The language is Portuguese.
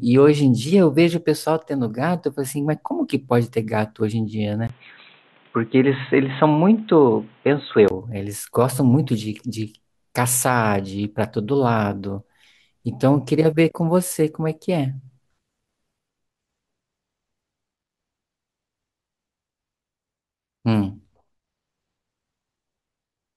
e hoje em dia eu vejo o pessoal tendo gato, eu falo assim, mas como que pode ter gato hoje em dia, né? Porque eles, eles são muito, penso eu, eles gostam muito de, de caçar, de ir para todo lado. Então eu queria ver com você como é que é. Hum,